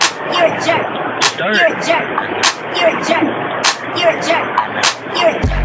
You're a jerk. Start. You're a jerk. You're a jerk. You're a jerk. You're a